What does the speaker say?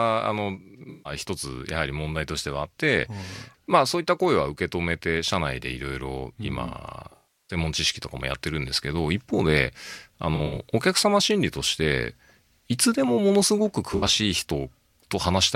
あのあ一つやはり問題としてはあって、うんまあ、そういった声は受け止めて社内でいろいろ今、門知識とかもやってるんですけど一方であのお客様心理としていつでもものすごく詳しい人と話した